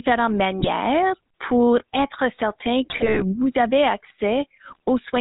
différentes manières pour être certain que vous avez accès aux soins